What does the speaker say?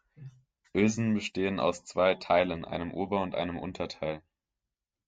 Ösen bestehen aus zwei Teilen, einem Ober- und einem Unterteil.